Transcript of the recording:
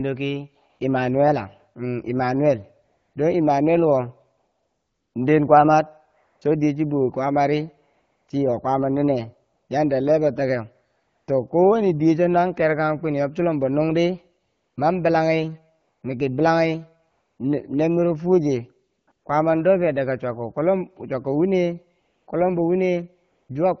ki Emmanuela umm Emmanuele dong Emmanuel wo den kwamar cho diye chi bo kwamari chi yo kwama nine yanda lebbo tokeu, to kowanne diyecho no han kerkangye kwini yob chilombo nungdi manbilanghi miki manbilanghi nermiro fuwoje kwaama dobye daga chwyako kwolom chwyako wine kwob lombo wini juwa